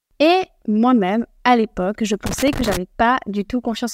Et moi-même, à l'époque, je pensais que j'avais pas du tout confiance en